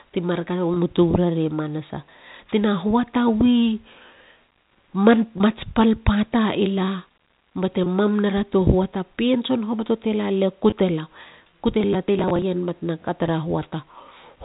ti mar ka wamu tuburare manasa tina huatawi mats palppata i la bate mam neiera to huata. pien tson hakapa te lala e kutela.